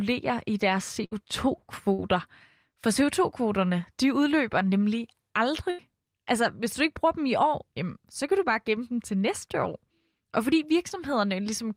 i deres CO2-kvoter. For CO2-kvoterne, de udløber nemlig aldrig. Altså, hvis du ikke bruger dem i år, jamen, så kan du bare gemme dem til næste år. Og fordi virksomhederne ligesom